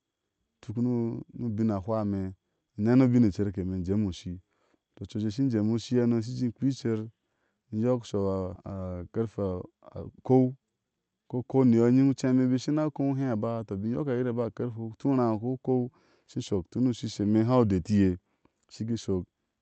ituk ni ubin a hwawe, nin nena o ubine ker ke ime in jéme ushi tɔ, ocu o ocek ishi jeme ushii hano ishi jé kpea icer, iyɔk shɔa karfe ukou, kɔ ukou ni yɔ inyiŋ ucɛi imɛ bika shina ko ohé a ba, tɔ bikin yɔk oyiri bi a karfe utóóráá kɔ ukou, ishi shɔk, tun ushiii she ine uhau udetiye ishi ki shɔk,